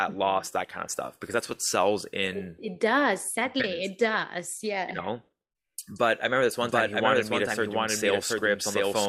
mm-hmm. loss, that kind of stuff, because that's what sells in. It, it does, sadly, it does. Yeah. You know? But I remember this one time he wanted me to start doing sales scripts on the